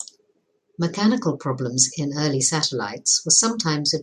Mechanical problems in early satellites were sometimes